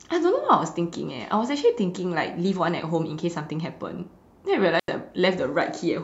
I don't know what I was thinking eh I was actually thinking right leave one at home in case something happen then I realized I left the right key at